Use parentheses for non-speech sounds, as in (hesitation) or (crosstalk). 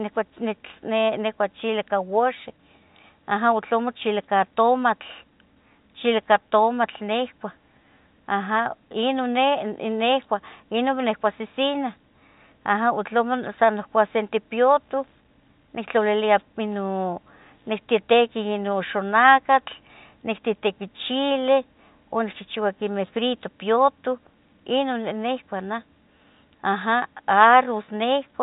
nicua chili ica uaxin, noso tlamo chili ica tomatl, chili ica tomatl nicuah ino nicuah cicinah, o tlamo san ohcon sentepiyotoh, nictlalilia (hesitation) nictitiquih inon xonacatl, nictitiquih chilih o nichihchiua quemeh frito, piyoto, Inon nicuah naj aja. Nicuah san arroz nicuah